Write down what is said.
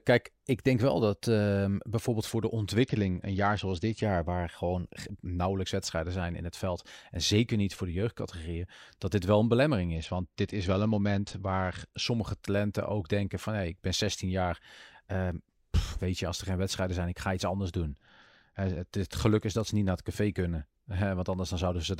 kijk, ik denk wel dat ehm, bijvoorbeeld voor de ontwikkeling, een jaar zoals dit jaar, waar gewoon nauwelijks wedstrijden zijn in het veld, en zeker niet voor de jeugdcategorieën, dat dit wel een belemmering is. Want dit is wel een moment waar sommige talenten ook denken van, hé, hey, ik ben 16 jaar, ehm, weet je, als er geen wedstrijden zijn, ik ga iets anders doen. het, het geluk is dat ze niet naar het café kunnen want anders dan zouden ze